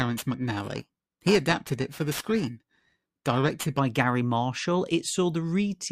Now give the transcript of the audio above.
Terence McNally he adapted it for the screen. Directed by Garry Marshall, it saw the re-teaming